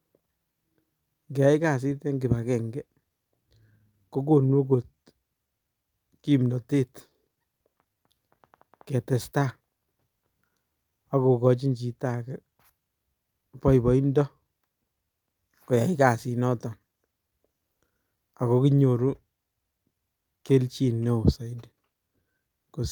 ing'eyai kasit en kibakeng'e kokonu okot kimnotet ketesta ak kokochin chito akee boiboindo koyai kasiniton akoo kinyoru kelchin neoo saiti kosir